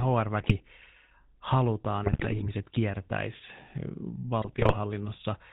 HR-väki halutaan, että ihmiset kiertäisi eh, valtiohallinnossa